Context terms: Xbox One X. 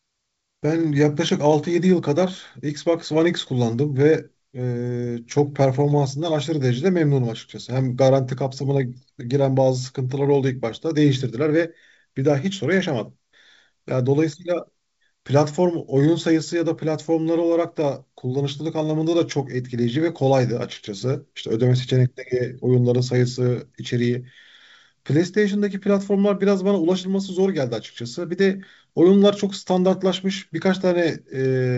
ben yaklaşık altı yedi yıl kadar Xbox One X kullandım ve e, çok performansından aşırı derecede memnunum açıkçası. Hem garanti kapsamına giren bazı sıkıntılar oldu ilk başta. Değiştirdiler ve bir daha hiç sorun yaşamadım. Yani dolayısıyla platform oyun sayısı ya da platformları olarak da kullanışlılık anlamında da çok etkileyici ve kolaydı açıkçası. İşte ödeme seçenekleri, oyunların sayısı, içeriği. PlayStation'daki platformlar biraz bana ulaşılması zor geldi açıkçası. Bir de oyunlar çok standartlaşmış. Birkaç tane e,